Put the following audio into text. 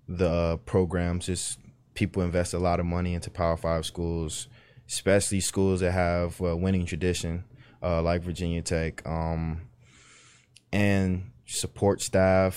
the uh, programs. Just people invest a lot of money into Power Five schools, especially schools that have a winning tradition, uh, like Virginia Tech. Um, and support staff.